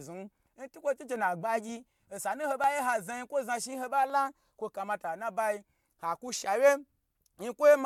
zni ntukwo tuche agbagyi nhi bayi ha zna yinkwo zna shni yi nboba la kwo kamata nnabayi haku shawye yin kwo yi ma